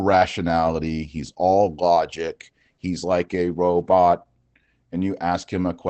rationality. He's all logic. He's like a robot. And you ask him a